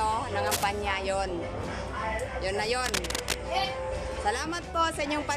ano, nangampanya yon. Yon na yon. Salamat po sa inyong